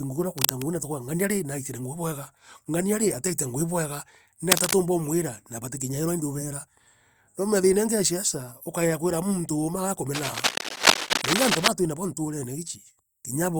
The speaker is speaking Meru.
ngugi uria akuita ngugi na tukaua rii, ngania naitire ngui bwega, ngania rii, ataitire ngui bwega, natia tuumba umwira, na batikinyaairwa iindi ubeera. Nomenye thiina iingi e ciacaa. ukaiya kwira muuntu uuma kaakumenaa. Na inya antu baa twinabo ntuurene iiji, kinya